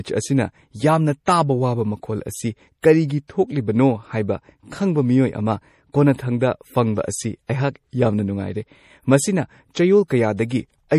ꯑꯁꯤꯅ ꯌꯥꯝꯅ ꯇꯥꯕ ꯋꯥꯕ ꯃꯈꯣꯜ ꯑꯁꯤ ꯀꯔꯤꯒꯤ ꯊꯣꯛꯂꯤꯕꯅꯣ ꯍꯥꯏꯕ ꯈꯪꯕ ꯃꯤꯑꯣꯏ ꯑꯃ ꯀꯣꯟꯅꯊꯪꯗ ꯐꯪꯕ ꯑꯁꯤ ꯑꯩꯍꯥꯛ ꯌꯥꯝꯅ ꯅꯨꯡꯉꯥꯏꯔꯦ-ꯃꯁꯤꯅ ꯆꯌꯣꯜ ꯀꯌꯥꯗꯒꯤ